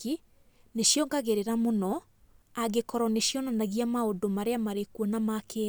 nĩ ciongagĩrĩra mũno angĩkorũo nĩ cionaga maũndũ marĩa marĩ kuo ma